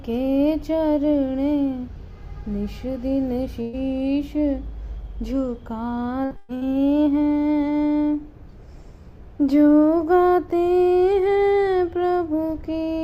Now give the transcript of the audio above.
चरणे निश दिन शीश झुकाते हैं जो गाते हैं प्रभु की